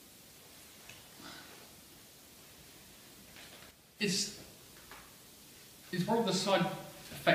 it's is one of the side